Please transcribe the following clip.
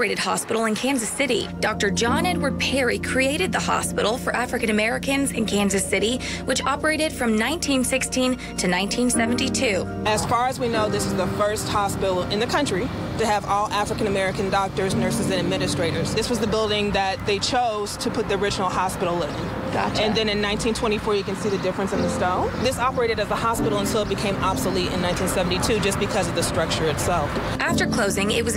hospital in Kansas City. Dr. John Edward Perry created the hospital for African Americans in Kansas City, which operated from 1916 to 1972. As far as we know, this is the first hospital in the country to have all African American doctors, nurses, and administrators. This was the building that they chose to put the original hospital in. Gotcha. And then in 1924, you can see the difference in the stone. This operated as a hospital until it became obsolete in 1972 just because of the structure itself. After closing, it was